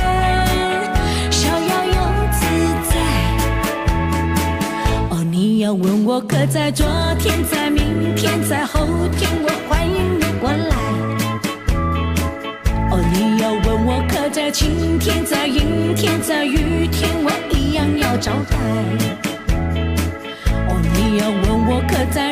你要问我可在昨天在明天在后天，我欢迎你过来。哦，你要问我可在晴天在阴天在雨天，我一样要招待。哦，你要问我可在